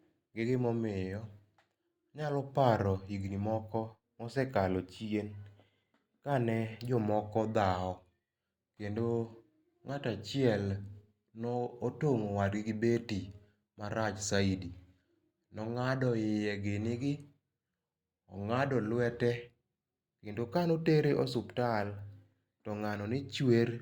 gi gima omiyo. Inyalo paro higni moko mosekalo chien, kane jomoko dhao kendo ng'ato achiel notong'o wadgi gi beti marach saidi, nong'ado iye gini gi, ong'ado lwete kendo kanotere osuptal to ng'ano nechwer